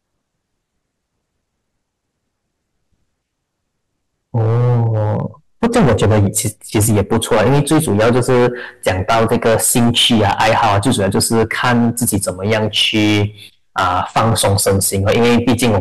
哦，不，这我觉得也其实其实也不错啊，因为最主要就是讲到这个兴趣啊、爱好啊，最主要就是看自己怎么样去啊、放松身心啊，因为毕竟我